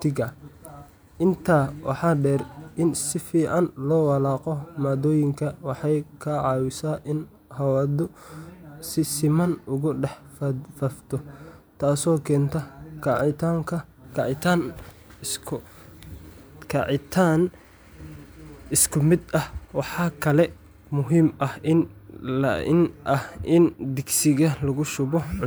rootiga. Intaa waxaa dheer, in si fiican loo walaaqo maaddooyinka waxay ka caawisaa in hawadu si siman ugu dhex faafto, taasoo keenta kacitaan isku mid ah. Waxaa kale oo muhiim ah in digsiga lagu shubo